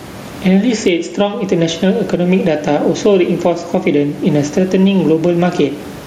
analysts said strong international economic data also reinforced confidence in a strengthening global market